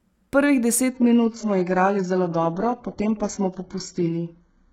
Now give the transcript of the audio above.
Prvih deset minut smo igrali zelo dobro, potem pa smo popustili.